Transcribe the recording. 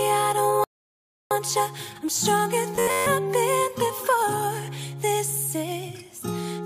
I don't want you. I'm stronger than I've been before. This is the